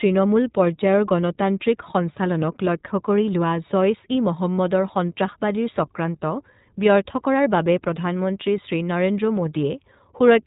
তৃণমূল পৰ্যায়ৰ গণতান্ত্ৰিক সঞ্চালনক লক্ষ্য কৰি লোৱা জঈচ ই মহম্মদৰ সন্ত্ৰাসবাদীৰ চক্ৰান্ত ব্যৰ্থ কৰাৰ বাবে প্ৰধানমন্ত্ৰী শ্ৰী নৰেন্দ্ৰ মোদীয়ে সুৰক্ষা